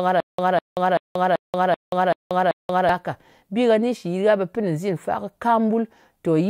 gha ka. Bi gah ni shɨ yɨt gha, ɓe pɨn kɨ nzin fa kɨ kam ɓul. Tò